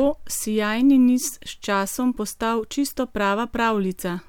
sijajni niz s časom postal čisto prava pravljica?